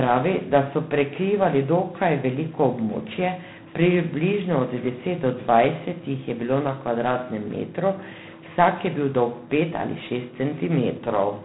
Pravi, da so prekrivali dokaj veliko območje, približno od deset do dvajset jih je bilo na kvadratnem metru, vsak je bil dolg pet ali šest centimetrov.